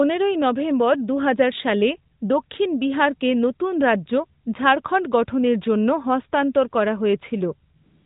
পনেরোই নভেম্বর দুহাজার সালে, দক্ষিণ বিহারকে নতুন রাজ্য ঝাড়খণ্ড গঠনের জন্য হস্তান্তর করা হয়েছিল।